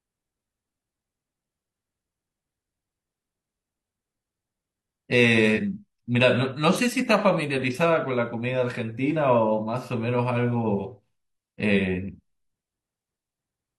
Eh, mira, no, no sé si estás familiarizada con la comida argentina o más o menos algo. eh,